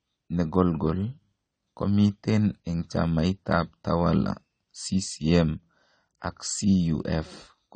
negogol komiten en chamaitab Tawala CCM ak CUF